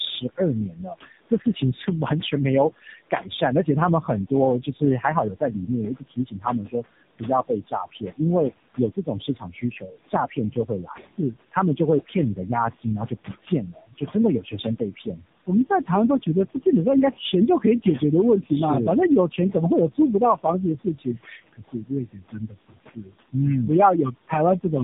十二年了，这事情是完全没有改善。而且他们很多就是还好有在里面，有一直提醒他们说不要被诈骗，因为有这种市场需求，诈骗就会来，是他们就会骗你的押金，然后就不见了，就真的有学生被骗。我们在台湾都觉得这基本上应该钱就可以解决的问题嘛，反正有钱怎么会有租不到房子的事情？可是瑞典真的不是，嗯，不要有台湾这种。